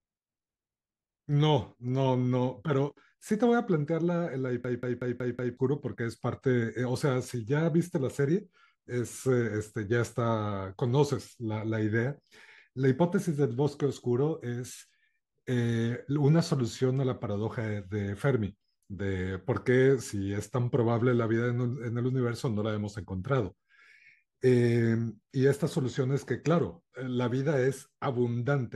no, no, no, pero sí te voy a plantear la, la oscuro porque es parte, eh, o sea, si ya viste la serie, es, eh, este, ya está, conoces la, la idea La hipótesis del bosque oscuro es eh, una solución a la paradoja de, de Fermi, de por qué si es tan probable la vida en, un- en el universo no la hemos encontrado. Eh, y esta solución es que, claro, eh, la vida es abundante,